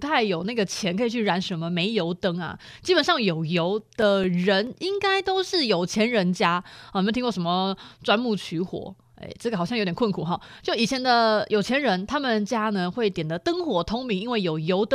太有那个钱可以去燃什么煤油灯啊，基本上有油的人应该都是有钱人家啊。有没有听过什么钻木取火？哎，这个好像有点困苦哈。就以前的有钱人，他们家呢会点的灯火通明，因为有油